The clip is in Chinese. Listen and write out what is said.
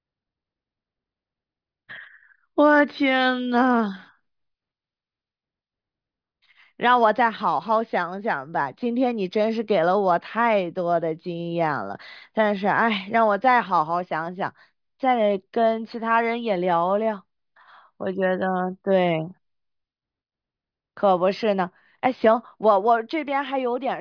我天呐！让我再好好想想吧。今天你真是给了我太多的经验了，但是哎，让我再好好想想，再跟其他人也聊聊。我觉得对，可不是呢。哎，行，我我这边还有点